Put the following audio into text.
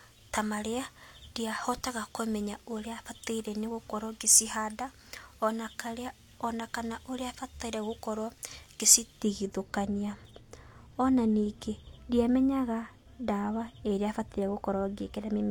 ta marĩa, ndiahotaga kũmenya ũrĩa bataire gũkorwo ngĩcianda, ona kana ũrĩa bataire nĩ gũkwo ngĩcitigithũkania. Ona ningĩ, ndiamenaga ndawa ĩrĩa batiĩ gũkorwo ngĩkĩra